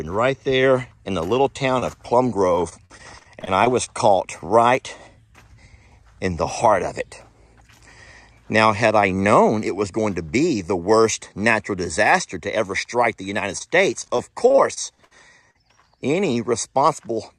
right there in the little town of Plum Grove, and I was caught right in the heart of it. Now, had I known it was going to be the worst natural disaster to ever strike the United States, of course, any responsible